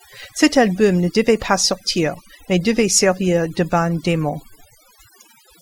Cet album ne devait pas sortir mais devait servir de bande démo.